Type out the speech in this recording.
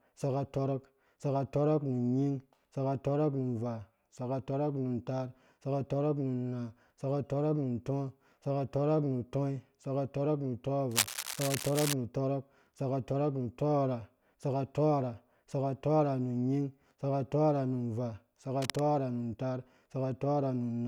isɔkka tɔrɔk, isɔkka tɔrɔk nu nyinh isɔkka ntaar, isɔkka tɔrɔk nu nna, isɔkka tɔrɔk nu ntɔɔ isɔkka tɔrɔk nu nutɔi, isɔkka tɔrɔ nu utɔɔvaa, isɔkka tɔrɔk nu utɔɔrha nu nying, isɔkka tɔɔrha, isɔkka tɔɔrha nu nying, isɔkka tɔɔrha nunna, isɔkka tɔɔrha nu ntɔɔ isɔkka tɔɔrha nu